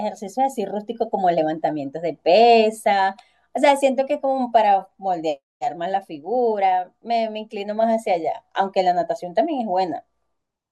ejercicios así rústicos como levantamientos de pesa. O sea, siento que es como para moldear más la figura. Me, me inclino más hacia allá, aunque la natación también es buena.